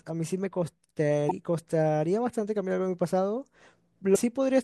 a mí sí me costaría, costaría bastante cambiar algo de mi pasado. Lo sí podría